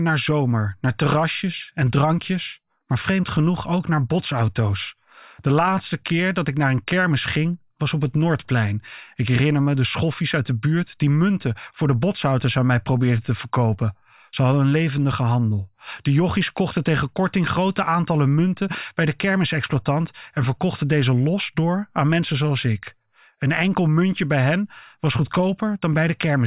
naar zomer, naar terrasjes en drankjes, maar vreemd genoeg ook naar botsauto's. De laatste keer dat ik naar een kermis ging, was op het Noordplein. Ik herinner me de schoffies uit de buurt die munten voor de botsauto's aan mij probeerden te verkopen. Ze hadden een levendige handel. De jochies kochten tegen korting grote aantallen munten bij de kermisexploitant en verkochten deze los door aan mensen zoals ik. Een enkel muntje bij hen was goedkoper dan bij de